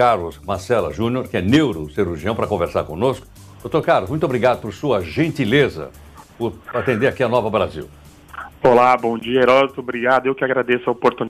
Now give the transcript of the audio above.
Carlos Marcela Júnior, que é neurocirurgião, para conversar conosco. Dr. Carlos, muito obrigado por sua gentileza por atender aqui a Nova Brasil. Olá, bom dia, Heródoto. Obrigado. Eu que agradeço a